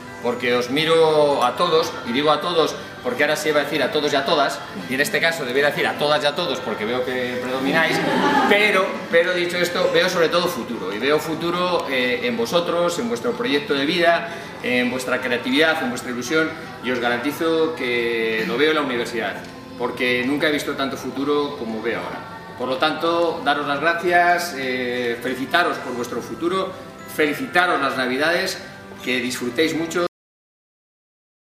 porque os miro a todos, y digo a todos porque ahora se iba a decir a todos y a todas, y en este caso debería decir a todas y a todos porque veo que predomináis, pero, pero dicho esto, veo sobre todo futuro, y veo futuro eh, en vosotros, en vuestro proyecto de vida, en vuestra creatividad, en vuestra ilusión, y os garantizo que lo veo en la universidad, porque nunca he visto tanto futuro como veo ahora. Por lo tanto, daros las gracias, eh, felicitaros por vuestro futuro, felicitaros las Navidades, que disfrutéis mucho,